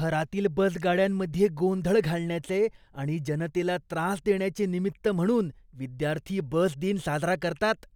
शहरातील बसगाड्यांमध्ये गोंधळ घालण्याचे आणि जनतेला त्रास देण्याचे निमित्त म्हणून विद्यार्थी बस दिन साजरा करतात.